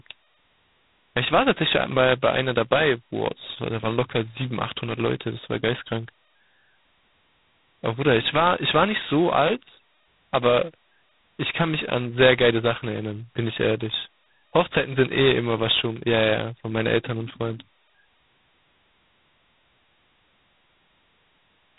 Ich war tatsächlich bei, bei einer dabei. Boah, das war, da waren locker 700, 800 Leute. Das war geistkrank. Aber Bruder, ich war, ich war nicht so alt. Aber Ich kann mich an sehr geile Sachen erinnern, bin ich ehrlich. Hochzeiten sind eh immer was schon. Ja, ja, ja, von meinen Eltern und Freunden.